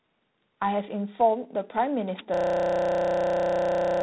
I have informed the Prime Minister